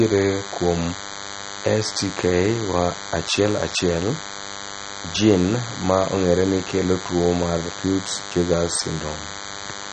kuom STK11, jin ma ong'ere ni kelo tuo mar Peutz Jeghers syndrome.